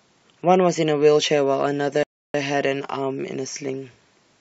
one was in A wheelchair while another had an arm in A sling